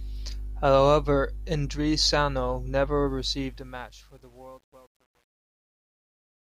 However, Indrisano never received a match for the world welterweight title.